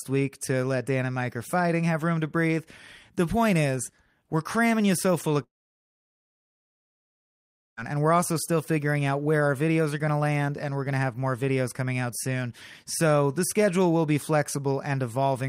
week to let Dan and Mike are fighting have room to breathe. The point is, we're cramming you so full of And we're also still figuring out where our videos are going to land, and we're going to have more videos coming out soon. So the schedule will be flexible and evolving.